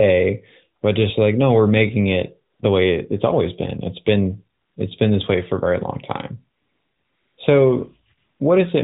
gay, but just like, no, we're making it the way it's always been. It's been it's been this way for a very long time. So, what does it